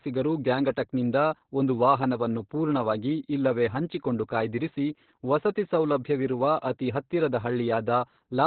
ಗ್ಯಾಂಗಟಕ್ನಿಂದ ಒಂದು ವಾಹನವನ್ನು ಪೂರ್ಣವಾಗಿ ಇಲ್ಲವೇ ಹಂಚಿಕೊಂಡು ಕಾಯ್ದಿರಿಸಿ, ವಸತಿ ಸೌಲಭ್ಯವಿರುವ ಅತಿ ಹತ್ತಿರದ ಹಳ್ಳಿಯಾದ